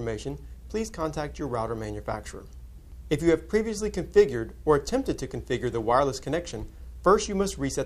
information, please contact your router manufacturer. If you have previously configured or attempted to configure the wireless connection, First, you must reset